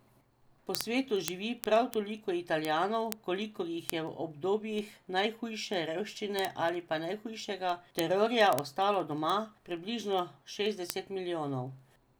Po svetu živi prav toliko Italijanov, kolikor jih je v obdobjih najhujše revščine ali pa najhujšega terorja ostalo doma, približno šestdeset milijonov.